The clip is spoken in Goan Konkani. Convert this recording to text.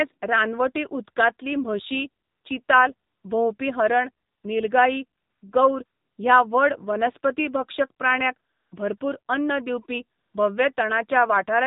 रानवटी उदकांतली म्हशी, चिताल, भोंवपी हरण, निलगाई, गौर ह्या व्हड वनस्पतिभक्षक प्राण्यांक भरपूर अन्न दिवपी भव्य तणाच्या वाठाराचे